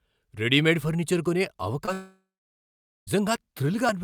readymade furniture కొనే అవకాశం నిజంగా థ్రిల్గా